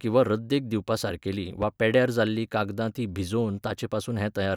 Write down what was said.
किंवा रद्देक दिवपासारकेली वा पॅड्ड्यार जाल्लीं कागदां ती भिजोवन ताचेपसून हें तयार